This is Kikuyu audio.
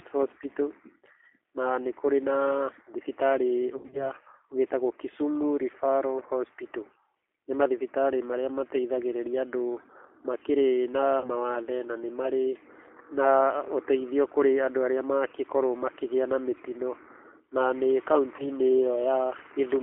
Hospital, na nĩ kũrĩ na thibitarĩ ũrĩa wĩtagwo Kisumu Referral Hospital, nĩ mathibitarĩ marĩa mateithagĩrĩria andũ makĩrĩ na mawathe, na nĩ marĩ na ũteithio kũrĩ andũ arĩa magĩkorwo makĩgĩa na mĩtino, na nĩ kauntĩ-inĩ ĩyo ya Githumo.